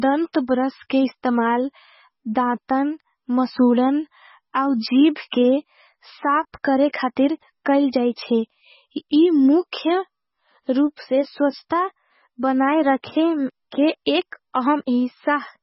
दन्त ब्रस के इस्तमाल दातन मसूडन और जीव के। साप करे खातिर कैल जाईच्छे इस मुख्य रूप से स्वज्टा। बनाई रखे के एक अहम हिस्सा